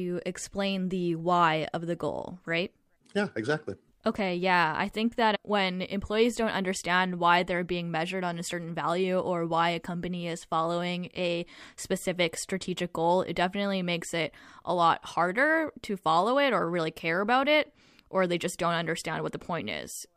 explain the why of the goal right yeah exactly Okay, yeah. I think that when employees don't understand why they're being measured on a certain value or why a company is following a specific strategic goal, it definitely makes it a lot harder to follow it or really care about it, or they just don't understand what the point is.